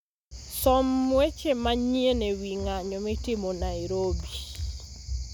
Som weche manyien e wi ng'anyo mitimo Nairobi